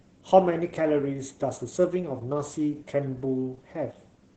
how many calories does a serving of Nasi Campur have